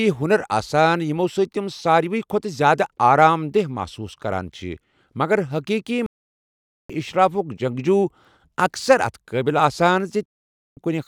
ہُنَر آسان یِمَو سۭتۍ تِم ساروِی کھۄتہٕ زِیٛادٕ آرام دہ محسوٗس کران چھِ، مگر حٔقیٖقی اشرافیہٕک جنگجوٗ اَکثر اَتھ قٲبِل آسان زِ کُنہِ